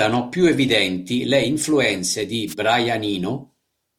più evidenti le influenze di Brian Eno